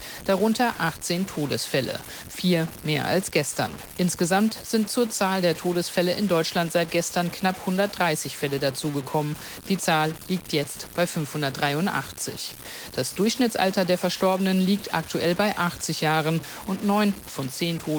darunter 18 Todesfälle, vier mehr als gestern. Insgesamt sind zur Zahl der Todesfälle in Deutschland seit gestern knapp 130 Fälle dazugekommen. Die Zahl liegt jetzt bei 583. Das Durchschnittsalter der Verstorbenen liegt aktuell bei 80 Jahren und neun von zehn